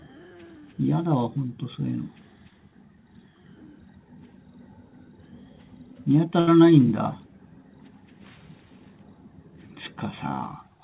嫌だわ、ほんとそういうの。見当たらないんだ。つかさ、こ